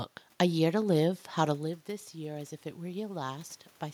book, A Year to Live How to Live This Year as If It Were Your Last by